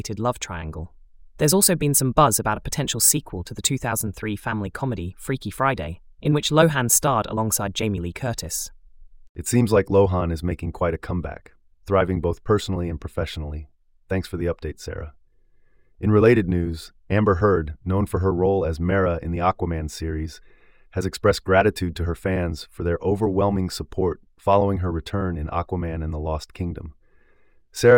love triangle. There's also been some buzz about a potential sequel to the 2003 family comedy Freaky Friday, in which Lohan starred alongside Jamie Lee Curtis. It seems like Lohan is making quite a comeback, thriving both personally and professionally. Thanks for the update, Sarah. In related news, Amber Heard, known for her role as Mera in the Aquaman series, has expressed gratitude to her fans for their overwhelming support following her return in Aquaman and the Lost Kingdom. Sarah,